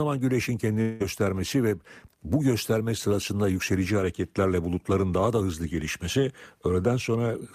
zaman güneşin kendini göstermesi ve bu gösterme sırasında yükselici hareketlerle bulutların daha da hızlı gelişmesi öğleden sonra